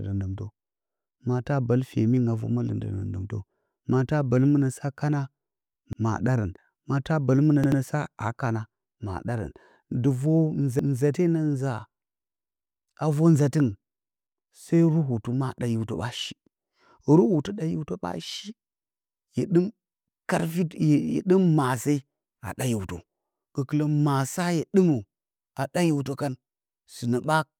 ɗəmɗəmtə ma ta bəl fyemingɨn a vər malɨmlɨ ɗəmɗəmtə ma ta bəl mɨnə sa kana ma ɗarə ma ta bəl mɨnə sa a kana ma ɗarən dɨ vər nzate na nza a vər nzalɨngɨ sai ruhutu ma ɗa hiwtə ɓa shi ruhutu ɗa hiwtə ɓa shi hye dɨm karfi yadem masao mabe a ɗa hiwtə gəkələ masa hye ɗɨmə a ɗa hiwtə kan sɨnə ɓa